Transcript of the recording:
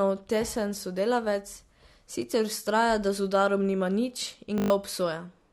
tesen sodelavec, sicer vztraja, da z udarom nima nič, in ga obsoja.